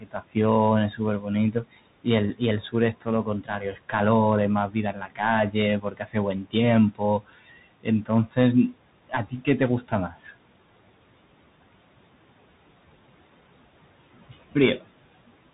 vegetación, es súper bonito. Y el, y el sur es todo lo contrario, es calor, es más vida en la calle, porque hace buen tiempo. Entonces, ¿a ti qué te gusta más? Frío.